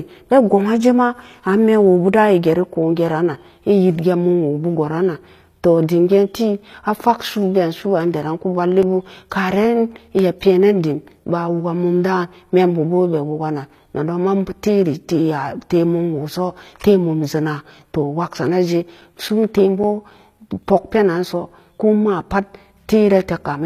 ego'anjema on memwobu da'an egeri ko'on geran eyiege munwo bugwaran-nan to timge enti afag su'u be'en su'an deran ku vallibu karan iya penan dim bawugan mum da'an membu ba bewuga-nan nedon membu-teri te'a temumwoso temumsena to wagsonajje so'on teen bo pogpenaso koma pat teratekam